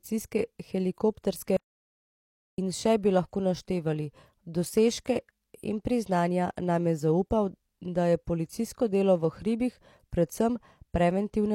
policijske helikopterske in še bi lahko naštevali dosežke in priznanja, nam je zaupal, da je policijsko delo v hribih predvsem preventive